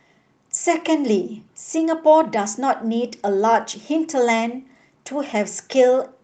secondly Singapore does not need a large hinterland to have scale